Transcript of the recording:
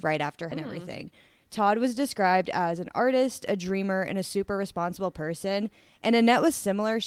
right after and everything. Todd was described as an artist, a dreamer, and a super responsible person. And Annette was similar.